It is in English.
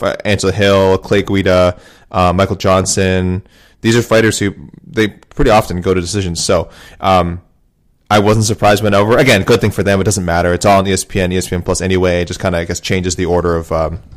the Angela Hill, Clay Guida, uh, Michael Johnson. These are fighters who they pretty often go to decisions. So um, I wasn't surprised when over. Again, good thing for them. It doesn't matter. It's all on ESPN, ESPN Plus anyway. It just kind of I guess changes the order of um,